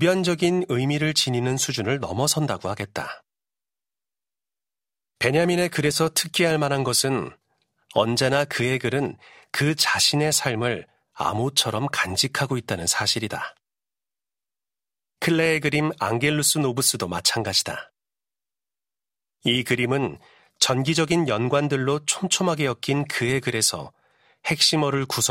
주변적인 의미를 지니는 수준을 넘어선다고 하겠다. 베냐민의 글에서 특기할 만한 것은 언제나 그의 글은 그 자신의 삶을 암호처럼 간직하고 있다는 사실이다. 클레의 그림 앙겔루스 노부스도 마찬가지다. 이 그림은 전기적인 연관들로 촘촘하게 엮인 그의 글에서 핵심어를